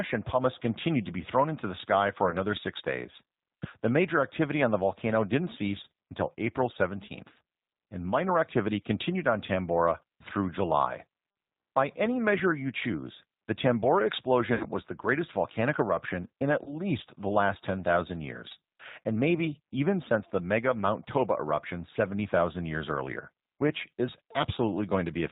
and pumice continued to be thrown into the sky for another six days. The major activity on the volcano didn't cease until April 17th, and minor activity continued on Tambora through July. By any measure you choose, the Tambora explosion was the greatest volcanic eruption in at least the last 10,000 years, and maybe even since the mega Mount Toba eruption 70,000 years earlier, which is absolutely going to be a